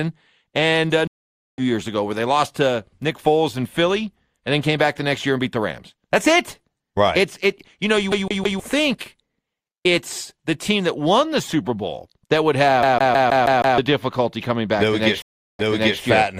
– and uh, years ago, where they lost to Nick Foles in Philly and then came back the next year and beat the Rams. That's it. Right. It's it. You know, you think it's the team that won the Super Bowl that would have the difficulty coming back. They would the next get year. fat and